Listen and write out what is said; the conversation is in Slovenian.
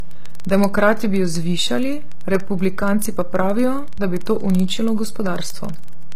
Demokrati bi jo zvišali, republikanci pa pravijo, da bi to uničilo gospodarstvo.